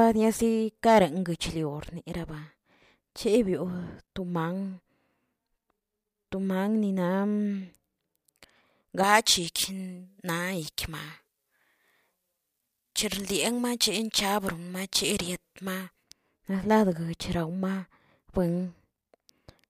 badiesi arneguchrior niraba, che byo tuuman tu mangninan gachikin nayikma, chirldian mache chabron mayirietma naslagdo cherawm' buen,